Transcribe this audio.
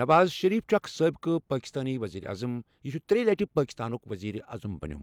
نواز شریف چھُ اَکھ سٲبِقہٕ پٲکِستٲنۍ ؤزیٖرِ اَعظَم یہِ چھُ ترٛیٚیہ لٹہ پٲکِستانُک ؤزیٖرِ اَعظَم بنیومت۔